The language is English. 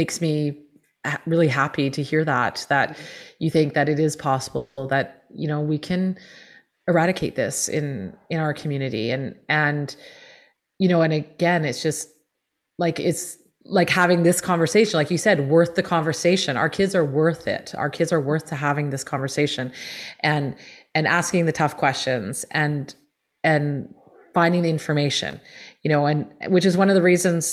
makes me really happy to hear that that you think that it is possible that you know we can eradicate this in in our community and and you know and again it's just like it's like having this conversation like you said worth the conversation our kids are worth it our kids are worth to having this conversation and and asking the tough questions and and finding the information you know and which is one of the reasons